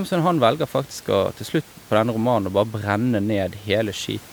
Hamsun, han velger faktisk å, til slutt på denne romanen, å bare brenne ned hele skiten.